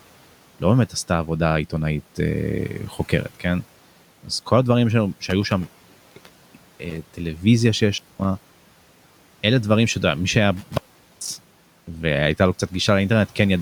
לא באמת עשתה עבודה עיתונאית אה, חוקרת, כן? אז כל הדברים שהיו טלוויזיה שיש אלה דברים שאתה יודע, מי שהיה והייתה לו קצת גישה לאינטרנט, כן ידע